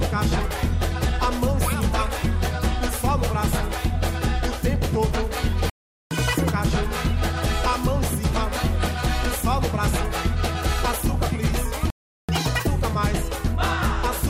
contact.